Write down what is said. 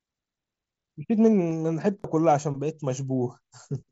مشيت من من حته كلها عشان بقيت مشبوه